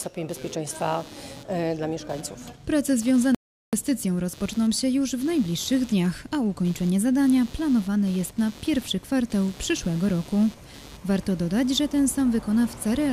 stopień bezpieczeństwa e, dla mieszkańców. Prace związane inwestycją rozpoczną się już w najbliższych dniach, a ukończenie zadania planowane jest na pierwszy kwartał przyszłego roku. Warto dodać, że ten sam wykonawca